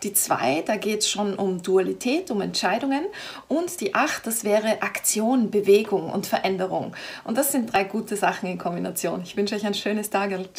Die 2, da geht es schon um Dualität, um Entscheidungen. Und die 8, das wäre Aktion, Bewegung und Veränderung. Und das sind drei gute Sachen in Kombination. Ich wünsche euch ein schönes Tag.